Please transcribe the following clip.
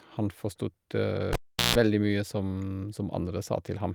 Han forstod veldig mye som som andre sa til ham.